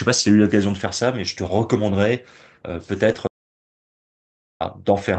sais pas si tu as eu l'occasion de faire ça, mais je te recommanderais euh, peut-être voilà, d'en faire